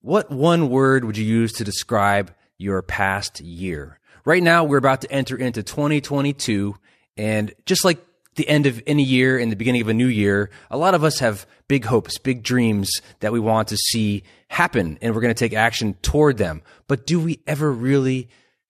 What one word would you use to describe your past year? Right now, we're about to enter into 2022, and just like the end of any year and the beginning of a new year, a lot of us have big hopes, big dreams that we want to see happen, and we're going to take action toward them. But do we ever really